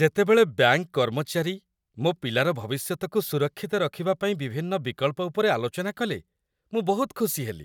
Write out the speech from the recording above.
ଯେତେବେଳେ ବ୍ୟାଙ୍କ କର୍ମଚାରୀ ମୋ ପିଲାର ଭବିଷ୍ୟତକୁ ସୁରକ୍ଷିତ ରଖିବା ପାଇଁ ବିଭିନ୍ନ ବିକଳ୍ପ ଉପରେ ଆଲୋଚନା କଲେ, ମୁଁ ବହୁତ ଖୁସି ହେଲି।